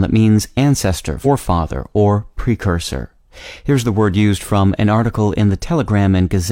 that means ancestor, forefather, or precursor. Here's the word used from an article in the Telegram and Gazette